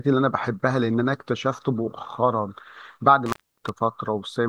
اللي أنا بحبها لأن أنا اكتشفت مؤخرا بعد فترة وسمنة